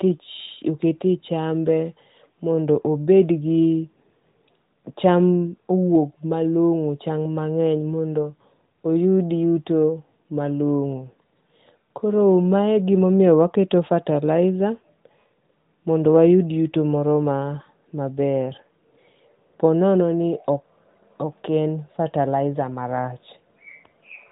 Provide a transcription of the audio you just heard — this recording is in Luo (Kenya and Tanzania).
okete chambe mondo obed gi cham owuog malong'o, cham mang'eny mondo oyud yuto malong'o. Koro mae e gimomiyo waketo fertilizer mondo wayud yuto moro maber, ponono ni ok en fertilizer marach.